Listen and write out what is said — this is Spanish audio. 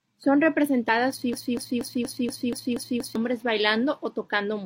Son representadas figuras hombres bailando o tocando